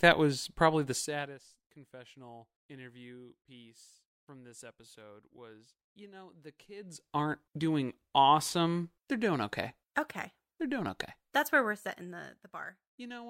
that was probably the saddest confessional interview piece from this episode was, you know, the kids aren't doing awesome. They're doing okay. Okay. They're doing okay. That's where we're setting the, the bar. You know